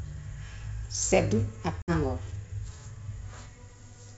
Sedd ak tàngoor.